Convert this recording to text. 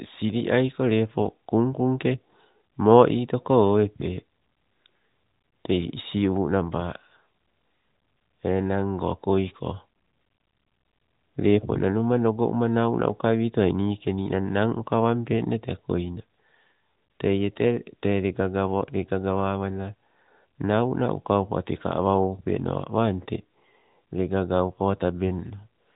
sili aiko lepo, kungkung ke moitoko owepe. Tei isiu naba, enango koiko, lepo nanuma nogouma nauna uka witowai, niike ninang nang, uka wampenna te koina, teie tete lega ga- lega gawawana, nauna uka uku teka awa oupeno, awan te lega gauko tabenno.